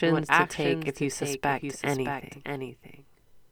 and what actions to take if you suspect anything.